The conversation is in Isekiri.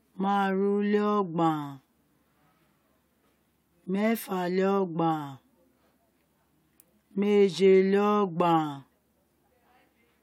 máàru-le-ọgban. meẹfa-le-ọgban, méèjé-le-ọgban